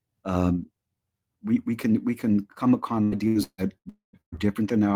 Um, we, we can we can come upon ideas that are different than